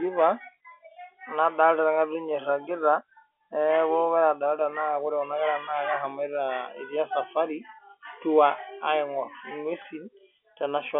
Nadoolta orngatuny oiragita. Neeku wore adoolta naa wore kuna kera naa keshomoita etii esafari tour, aingorr inguesin te National